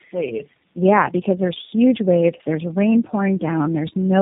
waves. Yeah, because there's huge waves, there's rain pouring down, there's no